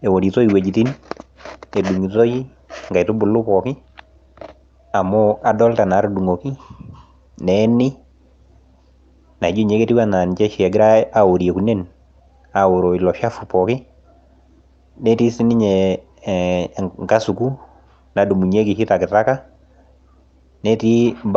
eeworitoi iwejitin edung'itoi inkaitubulu pooki, amu adoolta inaa tudung'oki neeni naijio ninye ketiu enaaa niche oshi egirai aworie kunenen aawuoroo ilo shafu pooki, netii siininye enkasuku nadumunyieki takataka, neetii